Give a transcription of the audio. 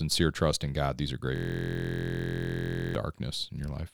sincere trust in God, these are great darkness in your life.